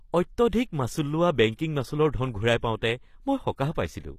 অত্যধিক মাচুল লোৱা বেংকিং মাচুলৰ ধন ঘূৰাই পাওঁতে মই সকাহ পাইছিলোঁ।